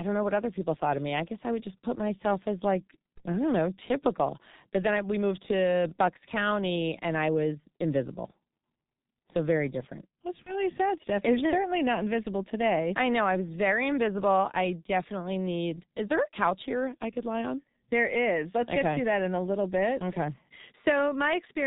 I don't know what other people thought of me. I guess I would just put myself as like, I don't know, typical. But then I, we moved to Bucks County and I was invisible. So very different. That's really sad, Steph. Isn't You're it? certainly not invisible today. I know. I was very invisible. I definitely need. Is there a couch here I could lie on? There is. Let's okay. get to that in a little bit. Okay. So, my experience